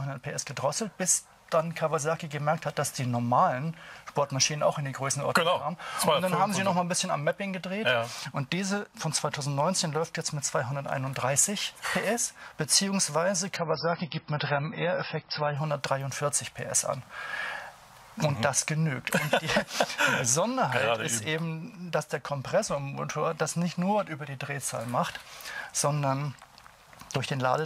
200 PS gedrosselt, bis dann Kawasaki gemerkt hat, dass die normalen Sportmaschinen auch in die Größenordnung genau. kamen. Und dann haben sie noch mal ein bisschen am Mapping gedreht. Ja. Und diese von 2019 läuft jetzt mit 231 PS, beziehungsweise Kawasaki gibt mit Rem Air Effekt 243 PS an. Und mhm. das genügt. Und die, Besonderheit ist eben. eben, dass der Kompressor im Motor das nicht nur über die Drehzahl macht, sondern durch den